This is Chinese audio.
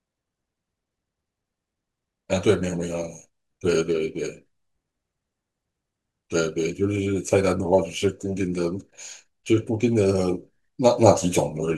啊，对，没有没有，对对对对对，就是菜单的话，就是固定的，就是固定的那那几种而